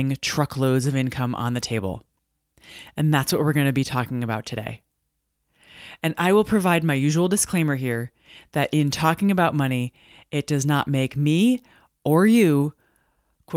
truckloads of income on the table. And that's what we're going to be talking about today. And I will provide my usual disclaimer here that in talking about money, it does not make me or you, quote